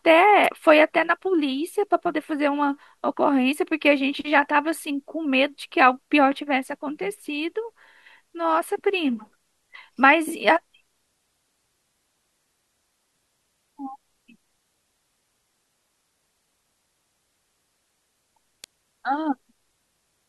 até, foi até na polícia para poder fazer uma ocorrência, porque a gente já tava assim com medo de que algo pior tivesse acontecido. Nossa, prima. Mas e a- ah,